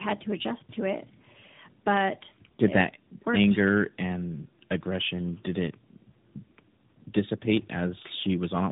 had to adjust to it. But did that worked. anger and aggression did it dissipate as she was on it